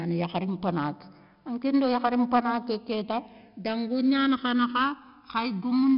niane yakhari mpana ké. Anké ndo yakhari mpana ké kéta dango niane kha nakha, khaye guémoundine